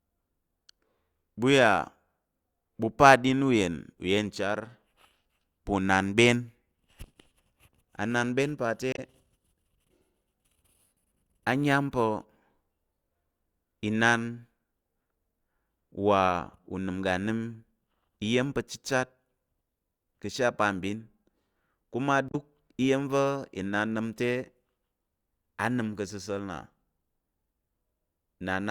ɓu iya pa uyen uyen char pa̱ unanbyen ananbyen pa te, ayam pa̱ inan uwa unəm uga nəm iya̱m pa̱ chichat ka̱ ashe apabin, kuma duk iya̱m va̱ inan nəm te, a nəm ka̱ asəsa̱l na nna